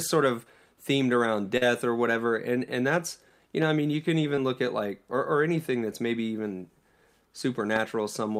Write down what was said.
sort of themed around death or whatever, and and that's you know, I mean, you can even look at like or or anything that's maybe even supernatural somewhat.